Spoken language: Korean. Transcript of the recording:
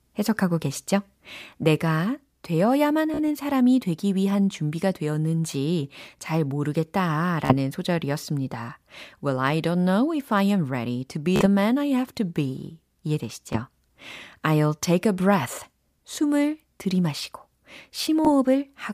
해석하고 계시죠? 내가 되어야만 하는 사람이 되기 위한 준비가 되었는지 잘 모르겠다라는 소절이었습니다. Well, I don't know if I am ready to be the man I have to be. 이해되시죠? I'll take a breath. 숨을 들이마시고 심호흡을 하고